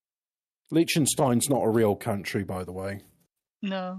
Liechtenstein's not a real country, by the way. No.